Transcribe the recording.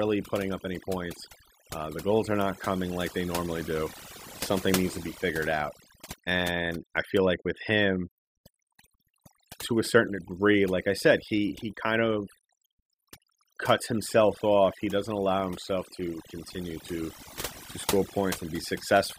putting up any points. Uh, the goals are not coming like they normally do. Something needs to be figured out. And I feel like with him, to a certain degree, like I said, he he kind of cuts himself off. He doesn't allow himself to continue to to score points and be successful.